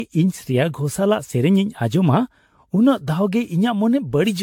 ᱤᱧ ᱥᱨᱮᱭᱟ ᱜᱷᱳᱥᱟᱞᱟᱜ ᱥᱮᱹᱨᱮᱹᱧ ᱤᱧ ᱟᱧᱡᱚᱢᱟ ᱩᱱᱟᱹᱜ ᱫᱷᱟᱣ ᱜᱮ ᱤᱧᱟᱹᱜ ᱢᱚᱱᱮ ᱵᱟᱹᱲᱤᱡᱚᱜᱼᱟ